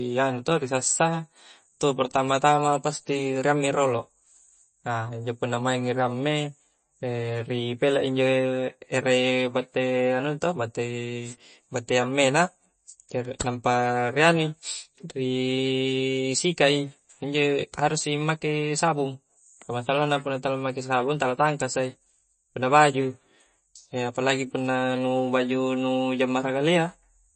anu toh ri sassa intu pertama-tama pasti riammei rolo, injo punna maing i riamme e ri pelak injo ere bate anunna to bate ammena nampa ri anui ri sikak i injo harus i make sabung ka masalahna punna tala make sabung tala tangkasai punna baju apalagi punna baju nu jammara kalia